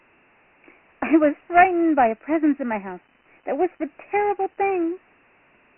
I was frightened by a presence in my house that whispered terrible things.